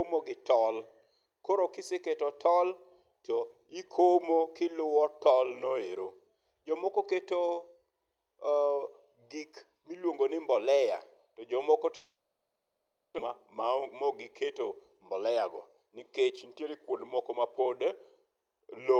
komo gi tol koro kiseketo tol to ikomo ki iluwo tol no ero, jomoko keto gik mi iluongo ni mbolea to jo moko to ma ok gi keto mbolea go nikech nitiere kuonde moko ma pod loo